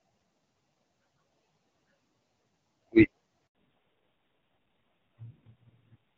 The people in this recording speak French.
oui.